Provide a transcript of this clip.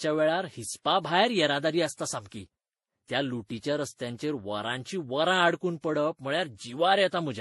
वेळार हिसपाभायर येरादारी आसता सामकी. त्या लुटीच्या रस्त्यांचेर वरांचीं वरां अडकून पडप म्हळ्यार जिवार येता म्हज्या.